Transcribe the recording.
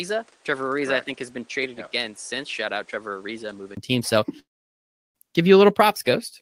Ariza. Trevor Ariza, Correct. I think, has been traded yep. again since. Shout out Trevor Ariza, moving team. So, give you a little props, Ghost.